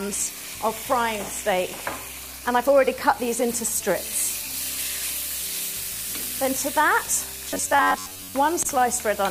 grams of frying steak and I've already cut these into strips. Then to that, just add one sliced red